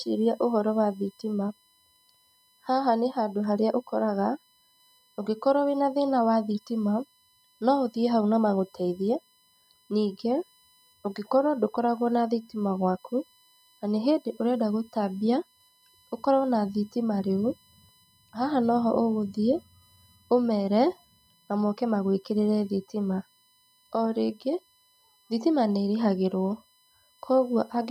ũhoro wa thitima, haha nĩ handũ harĩa ũkoraga, ũngĩkorwo wĩna thĩna wa thitima, no ũthiĩ hau na magũteithie, ningĩ, ũngĩkorwo ndũkoragwo na thitima gwaku, na nĩ hĩndĩ ũrenda gũtambia, ũkorwo na thitima rĩu, haha noho ũgũthiĩ, ũmere, na moke magwĩkĩrĩre thitima. O rĩngĩ, thitima nĩ ĩrĩhagĩrwo, kũguo